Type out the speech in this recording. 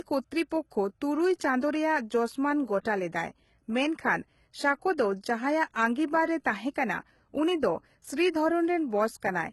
ᱠᱚᱨᱛᱤᱯᱚᱠᱠᱷᱚ ᱛᱩᱨᱩᱭ ᱪᱟᱸᱫᱳ ᱨᱮᱭᱟᱜ ᱡᱚᱥᱢᱟᱱ ᱜᱚᱴᱟ ᱞᱮᱫᱟᱭ ᱢᱮᱱᱠᱷᱟᱱ ᱥᱟᱸᱠᱳᱫᱚ ᱡᱟᱦᱟᱸᱭᱟᱜ ᱟᱸᱜᱤᱵᱷᱟᱨ ᱨᱮ ᱛᱟᱦᱮᱸᱠᱟᱱᱟ ᱩᱱᱤ ᱫᱚ ᱥᱨᱤᱫᱷᱚᱨᱚᱱᱨᱮᱱ ᱵᱚᱥ ᱠᱟᱱᱟᱭ,